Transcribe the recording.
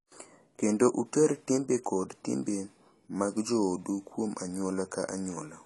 Kendo uter timbe kod timbe mag joodu kuom anyuola ka anyuola.